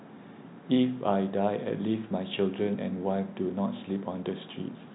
if I die at least my children and wife do not sleep on the streets